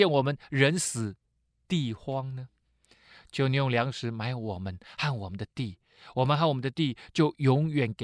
见我们人死地荒呢？求你用粮食买我们和我们的地，我们和我们的地就永远给